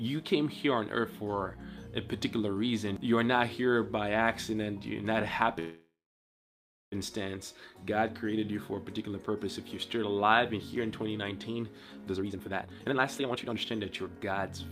You came here on earth for a particular reason. You are not here by accident, you're not a happenstance. God created you for a particular purpose. If you're still alive and here in 2019, there's a reason for that. And then lastly, I want you to understand that you're God's